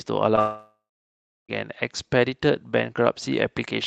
to allow an expedited bankruptcy application